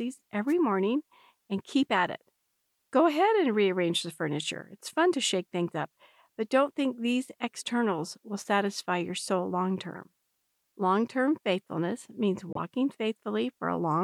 every morning and keep at it. Go ahead and rearrange the furniture. It's fun to shake things up, but don't think these externals will satisfy your soul long term. Long term faithfulness means walking faithfully for a long